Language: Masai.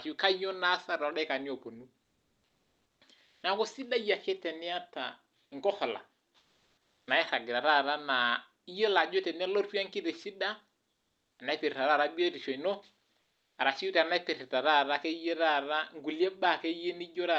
kanyoo naasa toldaikani oponu. Niaku sidai ake teniata inkohola nairagita taata naa , iyiolo ajo tenelotu enkiti shida , naipirta taata biotisho ino arashu tenaipirta taata nkulie baa nijo